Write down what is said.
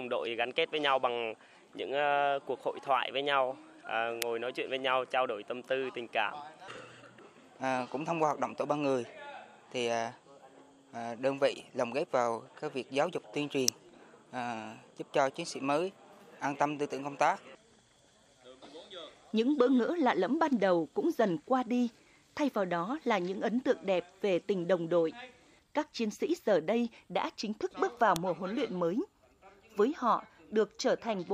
đồng đội gắn kết với nhau bằng những uh, cuộc hội thoại với nhau à, ngồi nói chuyện với nhau, trao đổi tâm tư, tình cảm. À, cũng thông qua hoạt động tổ ba người thì à, à, đơn vị lồng ghép vào cái việc giáo dục tuyên truyền à, giúp cho chiến sĩ mới an tâm tư tưởng công tác. Những bỡ ngỡ lạ lẫm ban đầu cũng dần qua đi, thay vào đó là những ấn tượng đẹp về tình đồng đội. Các chiến sĩ giờ đây đã chính thức bước vào mùa huấn luyện mới. Với họ, được trở thành